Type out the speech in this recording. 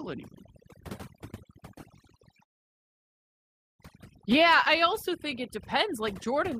anymore. Yeah, I also think it depends. Like Jordan